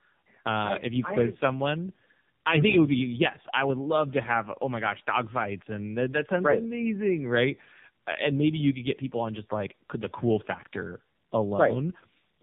uh, if you quiz someone. I mm-hmm. think it would mm-hmm. be yes. I would love to have oh my gosh dogfights and that sounds right. amazing, right? And maybe you could get people on just like the cool factor alone. Right.